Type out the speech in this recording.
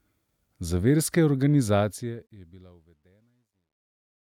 Za verske organizacije je bila uvedena izjema.